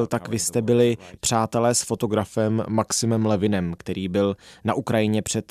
tak vy jste byli přátelé ale s fotografem Maximem Levinem, který byl na Ukrajině před